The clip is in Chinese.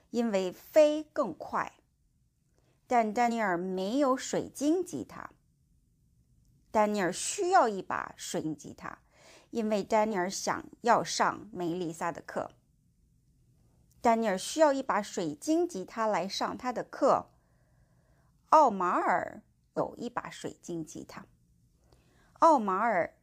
因为飞更快。但丹尼尔没有水晶吉他。丹尼尔需要一把水晶吉他，因为丹尼尔想要上梅丽莎的课。丹尼尔需要一把水晶吉他来上他的课。奥马尔有一把水晶吉他。奥马尔